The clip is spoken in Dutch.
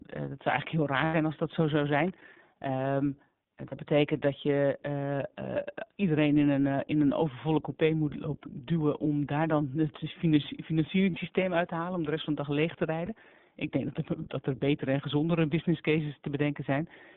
dat zou eigenlijk heel raar zijn als dat zo zou zijn. Ehm, eh, dat betekent dat je eh, eh, iedereen in een, in een overvolle coupé moet lopen duwen om daar dan het financieringssysteem uit te halen, om de rest van de dag leeg te rijden. Ik denk dat er, dat er betere en gezondere business cases te bedenken zijn.